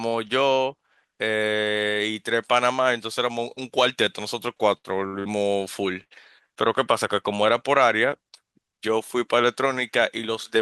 yo eh, y tres Panamá, entonces éramos un cuarteto, nosotros cuatro volvimos full. Pero ¿qué pasa? Que como era por área, yo fui para electrónica y los